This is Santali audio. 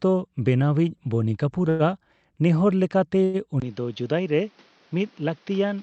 ᱚᱠᱛᱚ ᱵᱮᱱᱟᱣᱤᱡ ᱵᱚᱱᱤ ᱠᱟᱯᱩᱨ ᱟᱜ ᱱᱮᱦᱚᱨ ᱞᱮᱠᱟᱛᱮ ᱩᱱᱤ ᱫᱚ ᱡᱩᱫᱟᱭ ᱨᱮ ᱢᱤᱫ ᱞᱟᱹᱠᱛᱤᱭᱟᱱ ᱞᱮᱠᱟᱛᱮᱭ